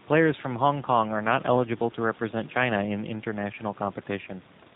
players from Hong Kong are not eligible to represent China in international competition.